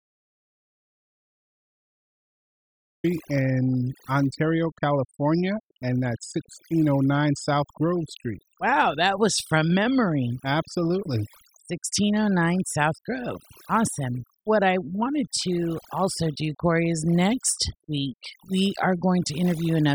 for Brewery in Ontario, California. And that's 1609 South Grove Street. Wow, that was from memory. Absolutely. 1609 South Grove. Awesome. What I wanted to also do, Corey, is next week we are going to interview another